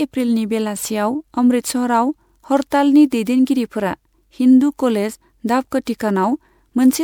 एप्रिलनि बेलासियाव अमृतसराव हड़तालनि दैदेनगिरिफोरा हिन्दु कलेज ढाब खटीकानाव मोनसे